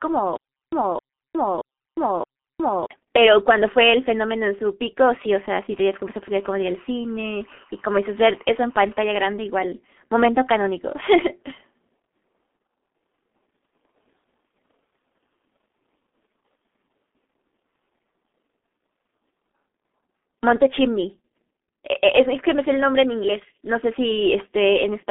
como pero cuando fue el fenómeno en su pico, sí, o sea, sí tenías como esa oportunidad como de ir al cine y como dices, ver eso en pantalla grande igual, momento canónico. Monte Chimney. E- e- Es, es que me sé el nombre en inglés, no sé si esté en